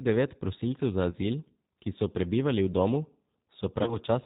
devet prosilcev za azil, ki so prebivali v domu, so pravočasno